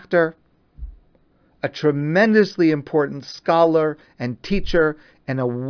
Schachter, a tremendously important scholar and teacher, and a